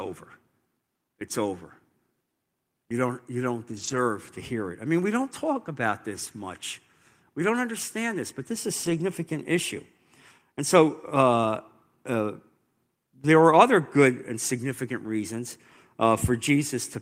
over. It's over. You don't, you don't deserve to hear it. I mean, we don't talk about this much. We don't understand this, but this is a significant issue. And so uh, uh, there were other good and significant reasons uh, for Jesus to